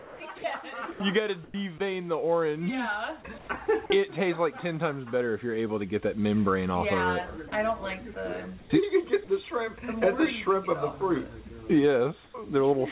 Yeah. you gotta devein the orange. Yeah. It tastes like ten times better if you're able to get that membrane off of Yeah. I don't like the. you can get the shrimp as the shrimp of the fruit. Yes, they're little